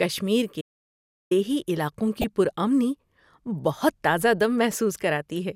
کشمیر کے دیہی علاقوں کی پُرامنی بہت تازہ دم محسوس کراتی ہے۔